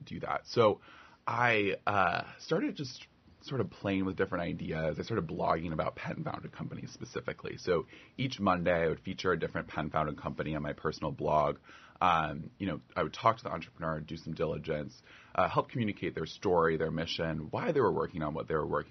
do that. So I uh, started just sort of playing with different ideas. I started blogging about Penn founded companies specifically. So each Monday, I would feature a different Penn founded company on my personal blog. Um, you know, I would talk to the entrepreneur, do some diligence, uh, help communicate their story, their mission, why they were working on what they were working